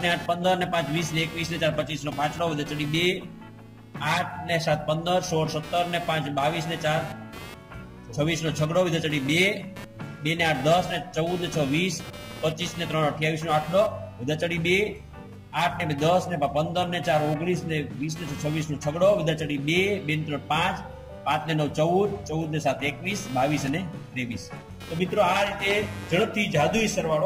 ને આઠ પંદર ને પાંચ વીસ ને એકવીસ ને ચાર પચીસ નો પાંચડો વધે ચડી બે આઠ ને સાત પંદર સોળ સત્તર ને પાંચ બાવીસ ને ચાર છવ્વીસ નો છગડો વિધે ચડી બે બે ને આઠ દસ ને ચૌદ છ વીસ પચીસ ને ત્રણ અઠ્યાવીસ નો આઠડો વિધે ચડી બે આઠ ને બે દસ ને પંદર ને ચાર ઓગણીસ ને વીસ ને છવ્વીસ નો છગડો વિધે ચડી બે બે ને ત્રણ પાંચ પાંચ ને નવ ચૌદ ચૌદ ને સાત એકવીસ બાવીસ અને ત્રેવીસ તો મિત્રો આ રીતે ઝડપથી જાદુઈ સરવાળો